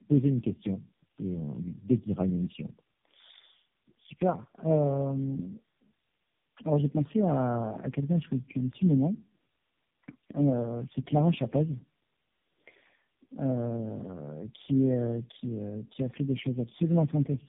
poser une question et on lui dédiera une émission Super. Euh... Alors j'ai pensé à, à quelqu'un que je connais depuis un petit moment. Euh, c'est Clara Chapaz, euh, qui, euh, qui, euh, qui, a fait des choses absolument fantastiques